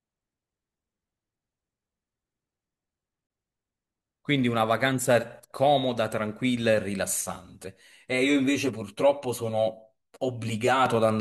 Quindi una vacanza comoda, tranquilla e rilassante. E io invece purtroppo sono obbligato ad andare